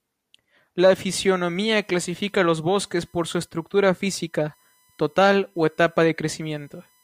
La fisionomía clasifica los bosques por su estructura física total o etapa de crecimiento.